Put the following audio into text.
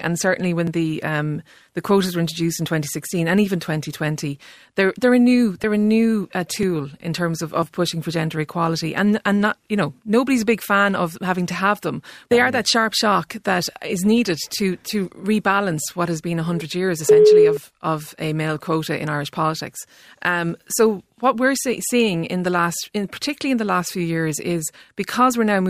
and certainly when the um, the quotas were introduced in 2016 and even 2020, they're they're a new they're a new uh, tool in terms of, of pushing for gender equality, and and not you know nobody's a big fan of having to have them. They are that sharp shock that is needed to to rebalance what has been hundred years essentially of of a male quota in Irish politics. Um, so what we're see- seeing in the last, in, particularly in the last few years, is because we're now